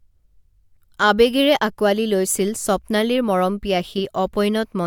আবেগেৰে আকোৱালি লৈছিল স্বপ্নালীৰ মৰম পিয়াসী অপৈণত